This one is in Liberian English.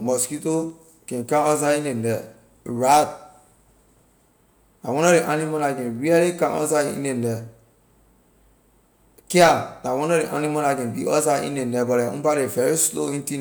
mosquito can come outside in ley night rat la one of ley animal la can really come outside in ley night cat la one of ley animal la can be outside in ley night but la own pah ley very slow in thing